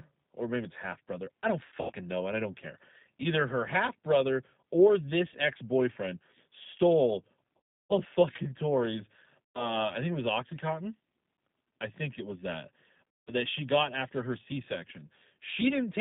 or maybe it's half brother. I don't fucking know and I don't care. Either her half brother or this ex-boyfriend stole of fucking Tories. Uh I think it was OxyContin. I think it was that. that she got after her C-section. She didn't